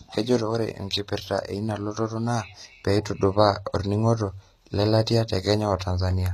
Kejoito ore enkipirta eina lototo naa peitudupaa orningo lelatia te Kenya o Tanzania.